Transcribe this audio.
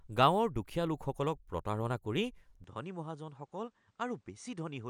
গাঁৱৰ দুখীয়া লোকসকলক প্ৰতাৰণা কৰি ধনী মহাজনসকল আৰু বেছি ধনী